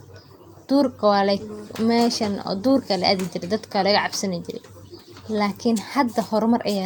meshan duurka aya la adhi jiri dadka aya laga cabsani jiri lakin hada horumar aya